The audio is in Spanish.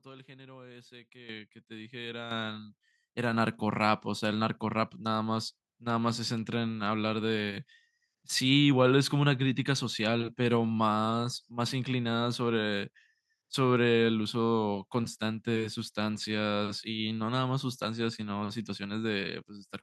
todo el género ese que, que te dije eran, era narco rap, o sea, el narco rap nada más, nada más se centra en hablar de, sí, igual es como una crítica social, pero más, más inclinada sobre sobre el uso constante de sustancias y no nada más sustancias, sino situaciones de pues, estar